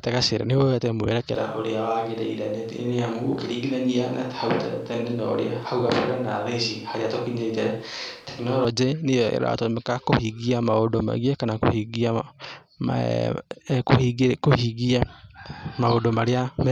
gacĩra nĩwoete mũerekera ũrĩa wagĩrĩire nĩthĩ nĩamu ũkĩringithania na hau hau tene na ũrĩa hau kambere na thaa ici harĩa tũkinyĩte tekinoronjĩ nĩyo ĩratũmĩka kũhingia maũndũ maingĩ kana kũhingia me kũhingia kũhingia maũndũ marĩa